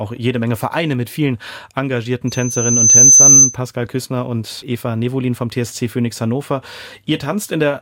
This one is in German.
auch jede Menge Vereine mit vielen engagierten Tänzerinnen und Tänzern. Pascal Küssner und Eva Nevolin vom TSC Phoenix Hannover. Ihr tanzt in der